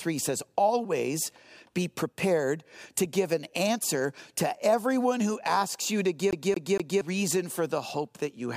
3 says, Always be prepared to give an answer to everyone who asks you to give reason for the hope that you